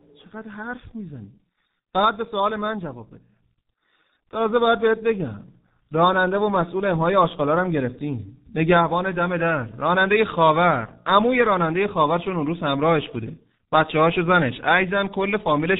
چقدر حرف میزنی فقط به سوال من جواب بده تازه باید بهت بگم راننده و مسئول امهای هم گرفتیم نگهبان دم در راننده خاور عموی راننده خاور چون اون روز همراهش بوده بچه هاش و زنش ایزن کل فامیل